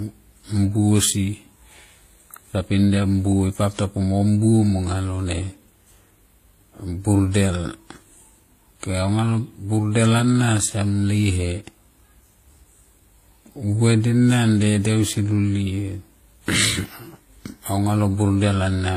mbuo si ta pindie mbuo ta pindie mbuo, e pap ta piamo. Mbuo monga oi ne burdel okanga lo burdel ana siam le he vue denan dede ausi llulie anga lo burdel ana